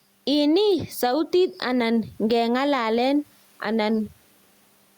Ini, sautit nanan ngengalalen ana